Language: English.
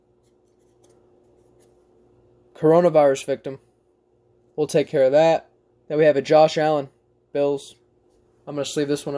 Coronavirus victim. We'll take care of that. Then we have a Josh Allen, Bills. I'm going to sleeve this one